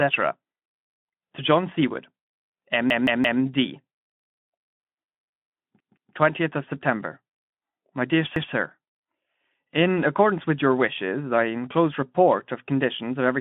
etc. To John Seward, MD. 20th of September. My dear sir, in accordance with your wishes, I enclose report of conditions of everything